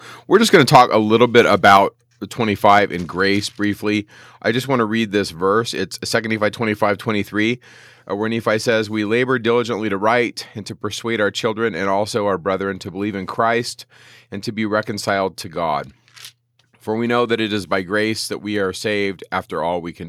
we're just going to talk a little bit about 25 in grace briefly. I just want to read this verse. It's 2 Nephi 25, 23, uh, where Nephi says, We labor diligently to write and to persuade our children and also our brethren to believe in Christ and to be reconciled to God. For we know that it is by grace that we are saved after all we can